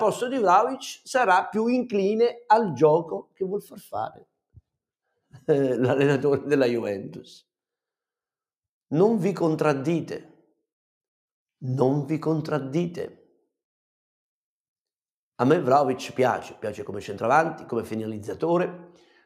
posto di Vlaovic sarà più incline al gioco che vuol far fare eh, l'allenatore della Juventus. Non vi contraddite, non vi contraddite. A me Vlaovic piace, piace come centravanti, come finalizzatore,